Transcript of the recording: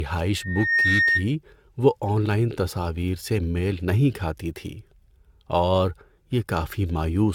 رہائش بک کی تھی وہ آن لائن تصاویر سے میل نہیں کھاتی تھی اور یہ کافی مایوس